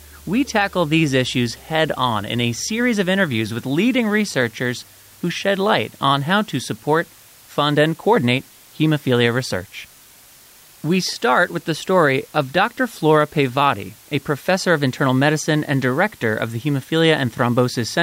we tackle these issues head on in a series of interviews with leading researchers who shed light on how to support, fund, and coordinate hemophilia research. We start with the story of Dr. Flora Peyvandi, a professor of internal medicine and director of the Hemophilia and Thrombosis